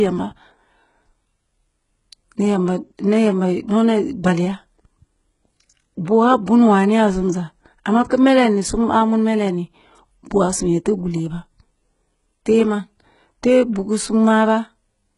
nay amba nono bolyah boh a bun wane a zumza amma mele ni sum bamun mele ni bowassum yebeh ugu sum manang ba,